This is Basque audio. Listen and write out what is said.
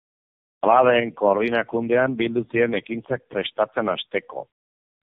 Abadeen Koordinakundean bildu ziren ekintzak prestatzen hasteko.